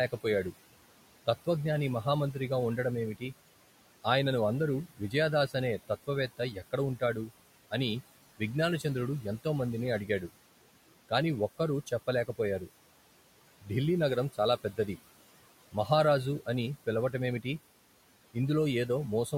పొయాడు. తత్వజ్ఞాని మహామంత్రిగా ఉండడమేమిటి? ఆయనను అందరూ విజయదాసనే తత్వవేత్త యెక్కడ ఉంటాడు? అని విజ్ఞానచంద్రుడు ఎంతో మందిని అడిగాడు. కాని ఒక్కరూ చేప్పలేకపోయారు. ఢిల్లీనగరం చాలా పెద్దది.మహారాజు అని పిలవటమేమిటి? ఇందులో ఏదో మోసం